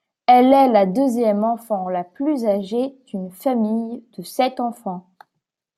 Elle est la deuxième enfant la plus âgée d'une famille de sept enfants.